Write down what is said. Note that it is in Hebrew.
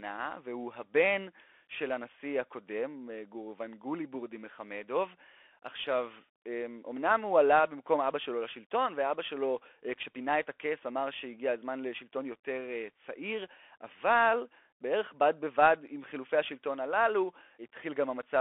שנה, והוא הבן של הנשיא הקודם, אה, גולי בורדי מחמדוב. עכשיו, אמ, אמנם הוא עלה במקום אבא שלו לשלטון, ואבא שלו, אה, כשפינה את הכס, אמר שהגיע הזמן לשלטון יותר אה, צעיר, אבל בערך בד בבד עם חילופי השלטון הללו, התחיל גם המצב